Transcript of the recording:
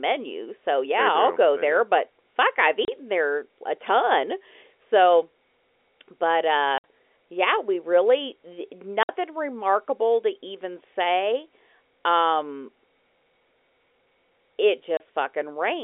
menu, so yeah, I'll go there. But fuck, I've eaten there a ton, so. But uh, yeah, we really nothing remarkable to even say. Um, it just fucking rained.